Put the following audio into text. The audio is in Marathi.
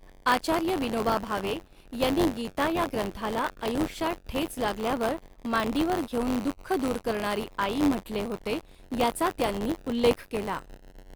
आचार्य विनोबा भावे यांनी गीता या ग्रंथाला आयुष्यात ठेच लागल्यावर मांडीवर घेऊन दुखः दूर करणारी आई म्हटले होते याचा त्यांनी उल्लेख केला.